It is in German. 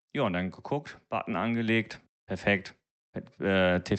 ja, und dann geguckt, Button angelegt, perfekt. Äh,